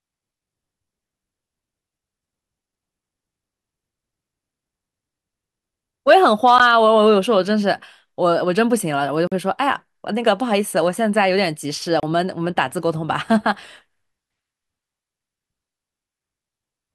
我也很慌啊，我我我有时候我真是我我真不行了，我就会说，哎呀，那个不好意思，我现在有点急事，我们我们打字沟通吧，哈哈。